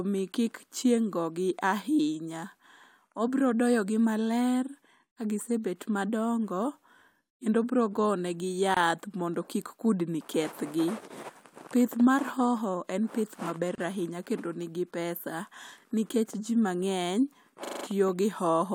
omi kik chieng' gogi ahinya. Obro doyogi maler kagise bet madongo, kendo obro gonegi yath mondo kik kudni kethgi. Pith mar hoho en pith maber ahinya kendo nigi pesa nikech ji mang'eny tiyo gi hoho